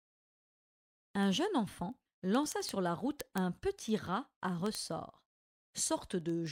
Un jeune enfant lança sur la route un petit rat à ressort, sorte de